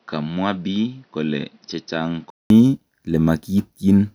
Kamwaa bi. kole chechang komii lemakiityin